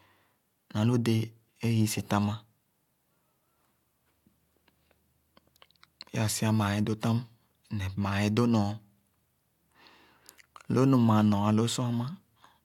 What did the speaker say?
nɔr alu déé é ii sitam ã. I-ãã si-a mãã édõ tam ne mãã edó nɔr. Loo nu mmaa nɔɔ alõõ sor ãmã